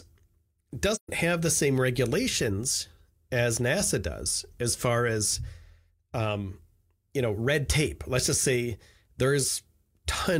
doesn't have the same regulations as NASA does as far as um, you know red tape. Let's just say there's tons